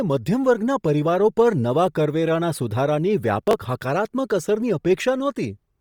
મધ્યમ વર્ગના પરિવારો પર નવા કરવેરાના સુધારાની વ્યાપક હકારાત્મક અસરની અપેક્ષા નહોતી.